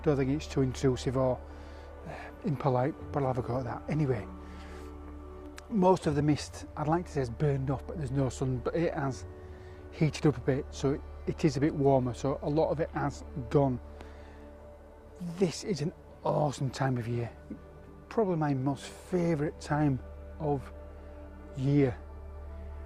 Don't think it's too intrusive or uh, impolite, but I'll have a go at that anyway most of the mist, I'd like to say is burned off, but there's no sun, but it has heated up a bit, so it, it is a bit warmer, so a lot of it has gone. This is an awesome time of year. Probably my most favourite time of year.